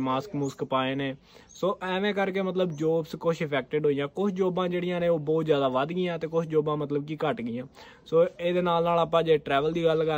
mask ਮੂਸਕ ਪਾਏ ਨੇ ਸੋ ਐਵੇਂ ਕਰਕੇ ਮਤਲਬ ਜੌਬਸ ਕੁਝ ਇਫੈਕਟਡ ਹੋਈਆਂ ਕੁਝ ਜੌਬਾਂ ਜਿਹੜੀਆਂ ਨੇ ਉਹ ਬਹੁਤ ਜ਼ਿਆਦਾ ਵਧ ਗਈਆਂ ਤੇ ਕੁਝ ਜੌਬਾਂ ਮਤਲਬ ਕਿ ਘਟ ਗਈਆਂ ਸੋ ਇਹਦੇ ਨਾਲ ਨਾਲ ਆਪਾਂ ਜੇ ਟਰੈਵਲ ਦੀ ਗੱਲ ਕਰ